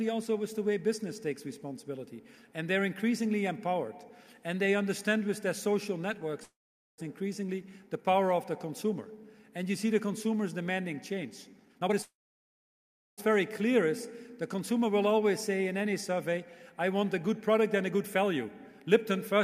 also with the way business takes responsibility. And they're increasingly empowered. And they understand with their social networks increasingly the power of the consumer. And you see the consumers demanding change. Now, what is very clear is the consumer will always say in any survey, I want a good product and a good value. Lipton, first